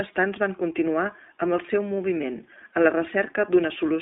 manifestants van continuar amb el seu moviment, en la recerca d'una